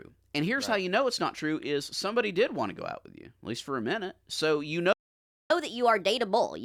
And here's right. how you know it's not true is somebody did want to go out with you, at least for a minute. So you know that you are dateable. You